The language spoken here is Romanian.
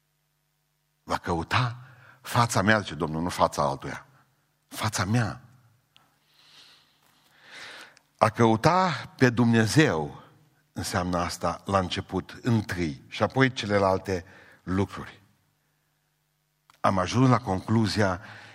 Va căuta fața mea, zice Domnul, nu fața altuia. Fața mea. A căuta pe Dumnezeu înseamnă asta la început, întâi, și apoi celelalte lucruri am ajuns la concluzia